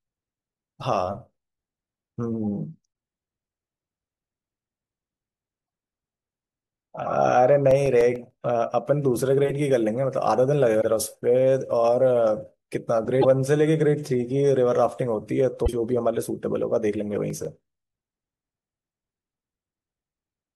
हाँ हम्म अरे नहीं रे अ, अपन दूसरे ग्रेड की कर लेंगे मतलब आधा दिन लगेगा तेरा उस पे और अ, कितना ग्रेड वन से लेके ग्रेड थ्री की रिवर राफ्टिंग होती है जो भी हमारे लिए सूटेबल होगा देख लेंगे वहीं